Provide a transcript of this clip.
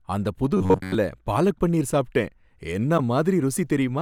அந்தப் புது ஹோட்டல்ல பாலக் பனீர் சாப்பிட்டேன், என்ன மாதிரி ருசி தெரியுமா!